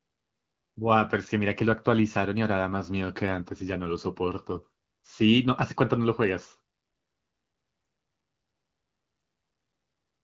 Buah, pero es que mira que lo actualizaron y ahora da más miedo que antes y ya no lo soporto. Sí, no, ¿hace cuánto no lo juegas?